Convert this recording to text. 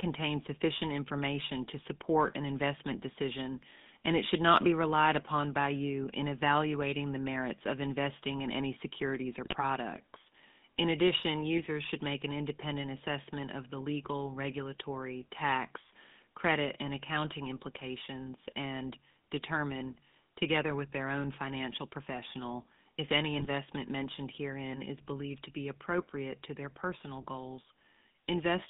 contain sufficient information to support an investment decision, and it should not be relied upon by you in evaluating the merits of investing in any securities or products. In addition, users should make an independent assessment of the legal, regulatory, tax, credit, and accounting implications and determine, together with their own financial professional, if any investment mentioned herein is believed to be appropriate to their personal goals Investors